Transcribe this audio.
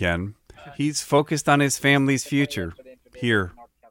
again, he's focused on his family's future here.